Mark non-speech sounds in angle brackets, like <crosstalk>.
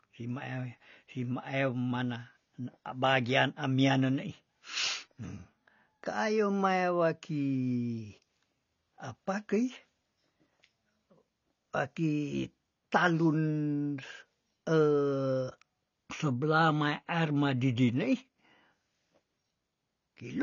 simaewe, sima ew mana bagian amianen neih <noise> ka ayow mae waki apa keih, waki talun <hesitation> seblah mae aermadidi neih